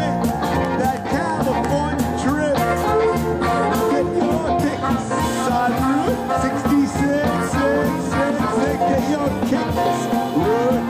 make that California trip, get your tickets get your tickets.